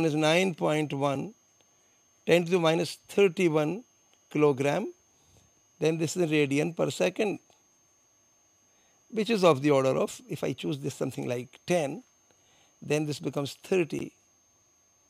is 9.1 10 to the minus 31 kilogram. Then this is radian per second which is of the order of if I choose this something like 10 then this becomes 30.